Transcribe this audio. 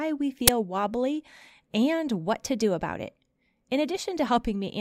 we feel wobbly and what to do about it. In addition to helping me